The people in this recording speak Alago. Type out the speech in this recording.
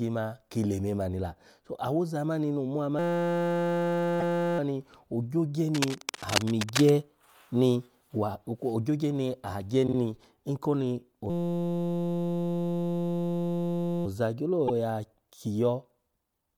ki le mema ni la so awoz mani no muwa mani ogyogye ni ami gye ni wa kwo ogyogye aha gye ni nkoni oza gyelo ya kyi iyo